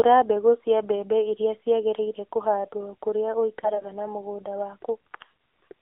mbegũ cia mbembe iria ciagĩrĩire kũhandwo kũrĩa ũikaraga na mũgũnda waku.